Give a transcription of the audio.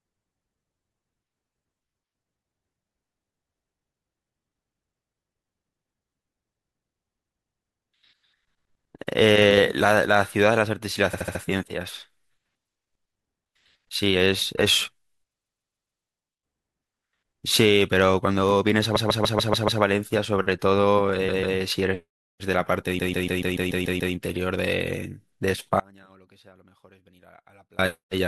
Eh, la, la ciudad de las artes y las ciencias. Sí, es, es, Sí, pero cuando vienes a Valencia, sobre todo eh, si eres de la parte de interior de, de España playa.